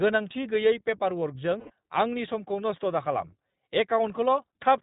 गोनांथि गैयै पेपारवर्कजों आंनि समखौ नस्थ दाखालाम। एकाउन्टखौल' थाब